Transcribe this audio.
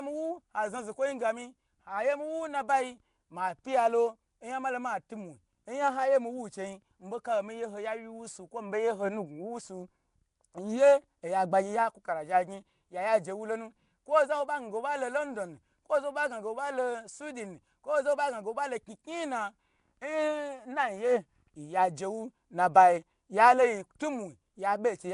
mi wu ha zna zo kwo yin ga mi haye mi wu naba yi ma pyi yalo oyan malo ma timwo oyan ha ye mnow chei yin mi be ka be miye ho yawyi su kwo ho nu ga wu su, miye oya gbagyi ya kuka zha gyn ya ye je wu nu, kwa za ba n ge ba ba lo london nu, kwo za ba gna ge wo ba lo sudi di nu, kwo za ba gwa ge wo ba lo kni hna yi na nnn nayin ye, yi ya je wu nabayi ya lo yi tu mwi ya be chei